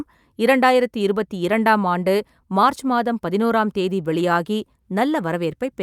இரண்டாயிரத்தி இருபத்தி இரண்டாம் ஆண்டு மார்ச் மாதம் பதினோராம் தேதி வெளியாகி, நல்ல வரவேற்பைப்